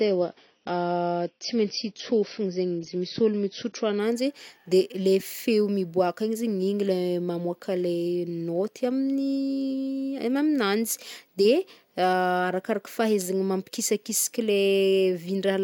e oa, tsy maintsy tsofigny zegny izy, misy ôlo mitsotro agnanjy de le feo miboàka igny zegny igny le mamoàka le noty amin'n aminanjy, de arakaraka fahaizana mampikisakisaka le vin-draha